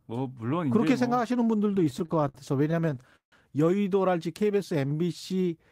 뭐 물론 그렇게 뭐 생각하시는 분들도 있을 것 같아서 왜냐하면 여의도랄지 KBS, MBC